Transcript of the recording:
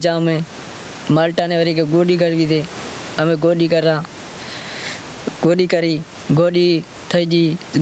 زاں امیں مالٹا نیں وری گڈ کاڈنڑی شے تو امیں گوڈی کراں گوڈی تھے گئی